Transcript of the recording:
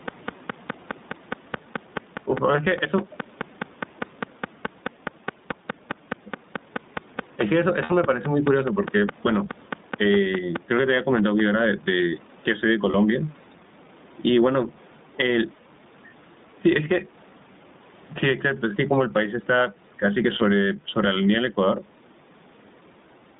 Uf, es que eso, Es que eso, eso me parece muy curioso porque, bueno, eh, creo que te había comentado que yo era de, de- que yo soy de Colombia. Y bueno, el, sí, es que, sí, exacto, es que como el país está casi que sobre, sobre la línea del Ecuador,